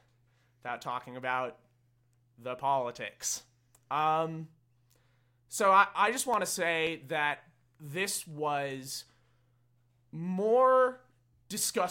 without talking about the politics. Um, so I, I just want to say that this was more disgustingly